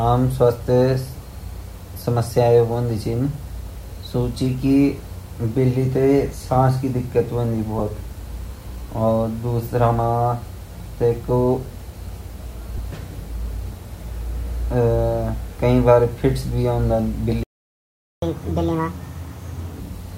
ज़्यादा तर भोत ठण्ड लगदी अर वे ठन्डे बुदीन ऊ बीमार वे जांदा, उते जन उल्टिया लग जांदी अर युई चा अर उंगा बाला मा ता बिल्ल्यू माँ वनदे ची पिसा पूसा पड़ जांदा।